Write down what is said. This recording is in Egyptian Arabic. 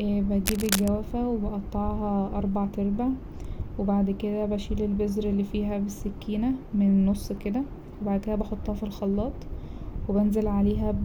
بجيب الجوافة وبقطعها أربع تربع وبعد كده بشيل البذراللي فيها بالسكينة من النص كده وبعد كده بحطها في الخلاط وبنزل عليها